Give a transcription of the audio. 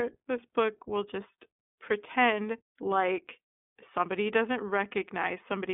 this book will just pretend like somebody doesn't recognize somebody